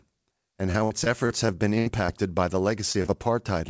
and how its efforts have been impacted by the legacy of apartheid